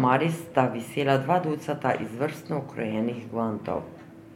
omari sta visela dva ducata izvrstno ukrojenih gvantov.